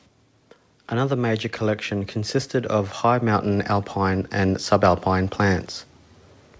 Another major collection consisted of high-mountain alpine and subalpine plants.